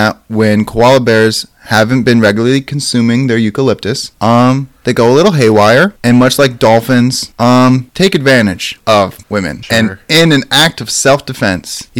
when koala bears haven't been regularly consuming their eucalyptus, um, they go a little haywire, and much like dolphins, um, take advantage of women. Sure. And in an act of self-defense, he